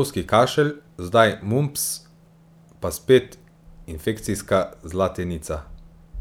kašelj, zdaj mumps, pa spet infekcijska zlatenica.